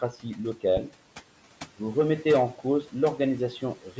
locale, vous remettez en cause l’organisation